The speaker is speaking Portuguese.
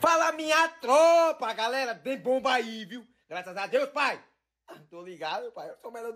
Fala minha tropa, galera, de bomba aí, viu? Graças a Deus, pai! Tô ligado, pai. Eu sou o melhor